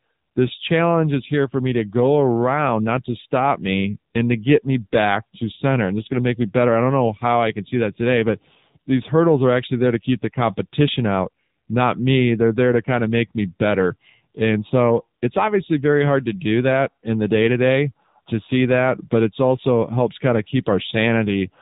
this challenge is here for me to go around, not to stop me, and to get me back to center. And it's going to make me better. I don't know how I can see that today, but these hurdles are actually there to keep the competition out, not me. They're there to kind of make me better. And so it's obviously very hard to do that in the day to day to see that, but it's also helps kind of keep our sanity